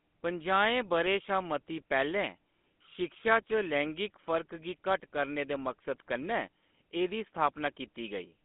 पंजाहें बʼरें शा मती पैह्‌‌‌लें शिक्षा च लैंगिक फर्क गी घट्ट करने दे मकसद कन्नै एह्‌‌‌दी स्थापना कीती गेई।